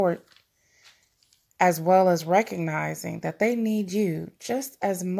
as well as recognizing that they need you just as